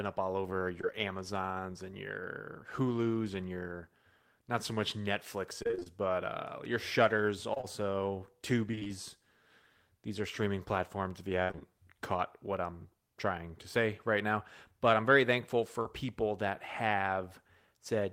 up all over your Amazons and your Hulus and your not so much Netflixes, but uh, your Shudders also, Tubis. These are streaming platforms if you haven't caught what I'm trying to say right now. But I'm very thankful for people that have said,